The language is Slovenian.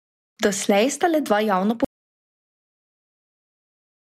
Doslej sta le dva javno